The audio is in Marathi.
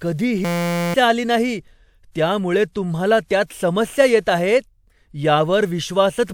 कधीही समस्या आली नाही, त्यामुळे तुम्हाला त्यात समस्या येत आहेत यावर विश्वासच